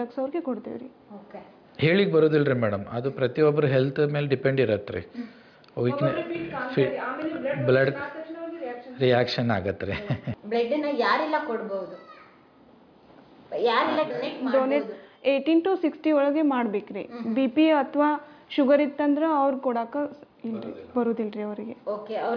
drugs ಅವ್ರಿಗೆ ಕೊಡ್ತೇವೆ ರೀ ಹೇಳಿಕ್ ಬರೋದಿಲ್ಲ ರೀ ಮೇಡಮ್ ಅದು ಪ್ರತಿಯೊಬ್ಬರು ಹೆಲ್ತ್ ಮೇಲೆ ಡಿಪೆಂಡ್ ಇರತ್ತೆ ರೀ ವೀಕ್ನೆ ಬ್ಲಡ್ ರಿಯಾಕ್ಷನ್ ಆಗತ್ತೆ ರೀ ಬ್ಲಡ್ನ ಯಾರೆಲ್ಲ ಕೊಡ್ಬೋದು ಯಾರೆಲ್ಲ ಡೊನೇಟ್ ಏಯ್ಟೀನ್ ಟು ಸಿಕ್ಸ್ಟಿ ಒಳಗೆ ಮಾಡ್ಬೇಕು ರೀ ಬಿ ಪಿ ಅಥವಾ ಶುಗರ್ ಇತ್ತಂದ್ರೆ ಅವ್ರು ಕೊಡಾಕ ಇಲ್ರಿ ಬರುದಿಲ್ಲ ಅವ್ರಿಗೆ ಅವರಿಗೆ ಓಕೆ